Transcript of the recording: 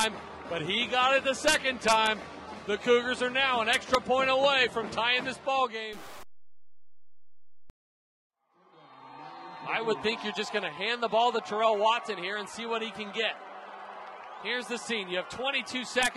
but he got it the second time. The Cougars are now an extra point away from tying this ball game. I would think you're just going to hand the ball to Terrell Watson here and see what he can get. Here's the scene. You have 22 seconds